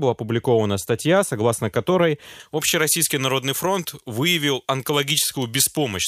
была опубликована статья, согласно которой Общероссийский народный фронт выявил онкологическую беспомощность